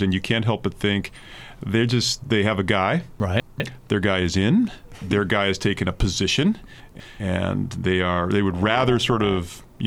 and you can't help but think they're just they have a guy, right? Their guy is in. Their guy has taken a position, and they are they would rather sort of you